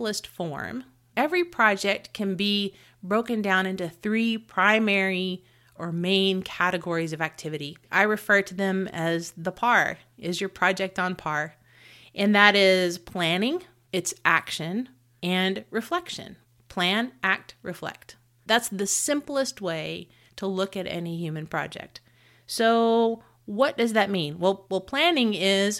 form, every project can be broken down into three primary or main categories of activity. I refer to them as the PAR. Is your project on PAR? and that is planning, it's action, and reflection. Plan, act, reflect. That's the simplest way to look at any human project. So, what does that mean? Well, well planning is